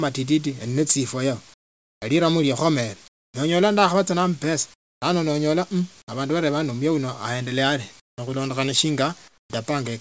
matiti endi nechifweyo elirama likhomeye karulemo ndakhaba nende ambesa bulano renyola muya no aendelea arie khulondokhana neshina ndaoanga